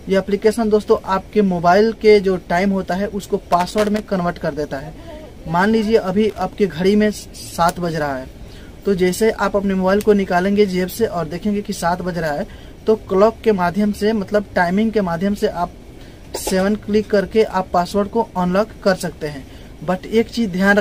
ये एप्लीकेशन दोस्तों आपके मोबाइल के जो टाइम होता है उसको पासवर्ड में कन्वर्ट कर देता है मान लीजिए अभी आपकी घड़ी में सात बज रहा है तो जैसे आप अपने मोबाइल को निकालेंगे जेब से और देखेंगे कि सात बज रहा है तो क्लॉक के माध्यम से मतलब टाइमिंग के माध्यम से आप सेवन क्लिक करके आप पासवर्ड को अनलॉक कर सकते हैं बट एक चीज़ ध्यान